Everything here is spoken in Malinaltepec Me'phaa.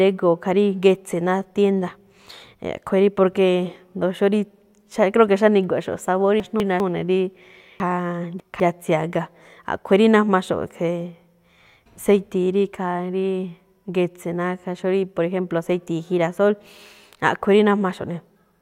régo̱o̱ khaa rí getse̱ ná tienda, a̱ꞌkhue̱n rí porque, jndo xóo rí cha, creo que xáni̱gua̱ꞌxo̱ꞌ sabor rí naxnúu ne̱ rí, khaa, yatsi̱i a̱ga. A̱ꞌkhue̱n rí najmaxo̱ꞌ khe̱e̱, séiti̱i̱ rí, khaa rí getse̱ ná khaa xóo rí, por ejemplo, aséi̱ti̱i girasol, a̱ꞌkhue̱n rí najmaxo̱ꞌ ne̱.